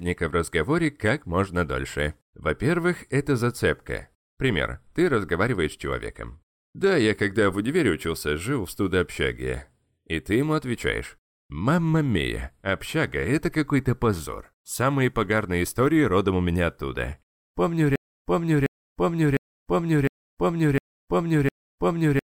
в разговоре как можно дольше. Во-первых, это зацепка. Пример. Ты разговариваешь с человеком. Да, я когда в универе учился, жил в студообщаге. И ты ему отвечаешь. «Мамма мия, общага – это какой-то позор. Самые погарные истории родом у меня оттуда. Помню, рядом и